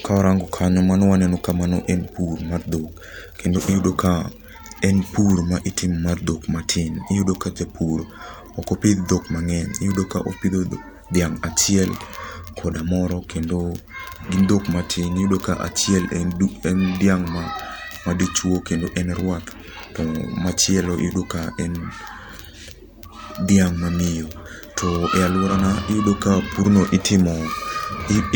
Kawarango kanyo mano waneno ka mano en pur mar dhok. Kendo iyudo ka en pur ma itimo mar dhok matin, iyudo ka japur ok opidh dhok mang'eny iyudo ka opidho dhiang' achiel, koda moro kendo gin dhok matin. Iyudo ka achiel en dhiang' madichuo kendo en rwath, to machielo iyudo ka en dhiang' mamiyo. To eluorana iyudo ka purno